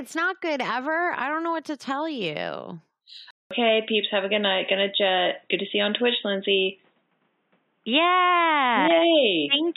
it's not good ever. I don't know what to tell you. Okay, peeps, have a good night. Gonna jet. Good to see you on Twitch, Lindsay. Yeah. Yay. Thank